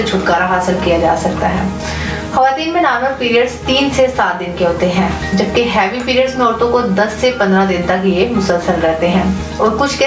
छुटकारा हासिल किया जा सकता है खातन में नॉर्मल पीरियड्स तीन से सात दिन के होते हैं जबकि हैवी पीरियड्स में औरतों को दस से पंद्रह दिन तक ये मुसलसल रहते हैं और कुछ